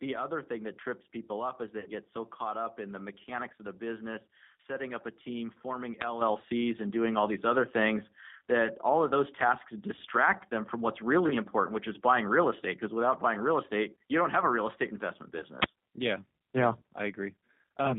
The other thing that trips people up is they get so caught up in the mechanics of the business, setting up a team, forming LLCs, and doing all these other things that all of those tasks distract them from what's really important, which is buying real estate. Because without buying real estate, you don't have a real estate investment business. Yeah. Yeah. I agree. Um,